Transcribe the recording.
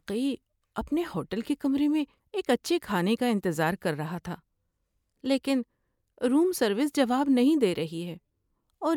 واقعی اپنے ہوٹل کے کمرے میں ایک اچھے کھانے کا انتظار کر رہا تھا، لیکن روم سروس جواب نہیں دے رہی ہے اور